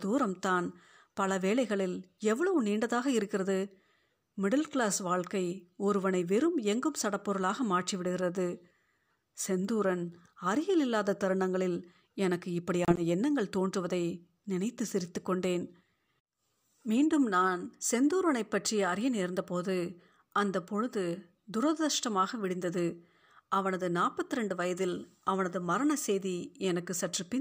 தூரம்தான் பல வேளைகளில் எவ்வளவு நீண்டதாக இருக்கிறது மிடில் கிளாஸ் வாழ்க்கை ஒருவனை வெறும் எங்கும் சடப்பொருளாக மாற்றிவிடுகிறது செந்தூரன் அருகில் இல்லாத தருணங்களில் எனக்கு இப்படியான எண்ணங்கள் தோன்றுவதை நினைத்து சிரித்து கொண்டேன் மீண்டும் நான் செந்தூரனை பற்றி அறிய நேர்ந்தபோது அந்த பொழுது துரதிருஷ்டமாக விடிந்தது அவனது நாற்பத்தி ரெண்டு வயதில் அவனது மரண செய்தி எனக்கு சற்று